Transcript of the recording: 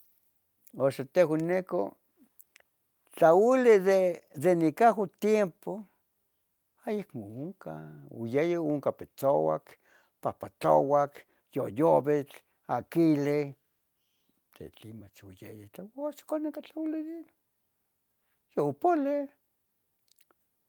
oxon tehuan neco tlauli de necahco tiempo ayicmo oncan, oyaya onca petzouac, papatlouac, yoyovitl, aquile, tletlemach oyaya tlole, ox canin tlauli yen yopoleh.